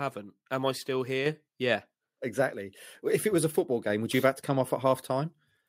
haven't. Am I still here? Yeah, exactly. If it was a football game, would you have had to come off at half time?